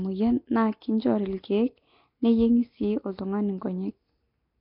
mweyian naa kinjori irkeek neyieng'i sii oltung'ani nkonyek